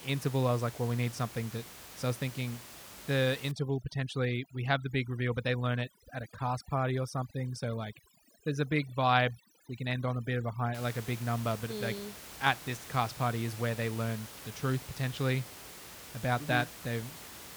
interval. I was like, well, we need something that. So I was thinking the interval potentially we have the big reveal, but they learn it at a cast party or something. So like there's a big vibe. We can end on a bit of a high, like a big number, but mm. like at this cast party is where they learn the truth potentially about mm-hmm. that. They